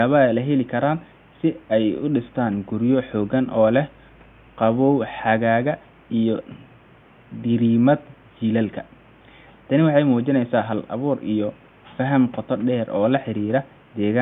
la heli karan si ay udhistaan gurigaa xoogan oo leh qabow xagaga iyo dhiirimad jilalka, taani waxay muujineysa hal abuur iyo faham qoto dheer leh oo la xariira deegganka